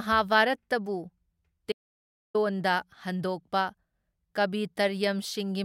ꯃꯍꯚꯔꯇꯕꯨ ꯂꯣꯟꯗ ꯍꯟꯗꯣꯛꯄ ꯀꯕꯤꯇ꯭ꯔꯌꯝꯁꯤꯡꯒꯤ